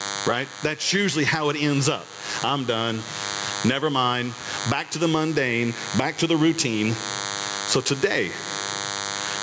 right? That's usually how it ends up. I'm done. Never mind. Back to the mundane, back to the routine. So today,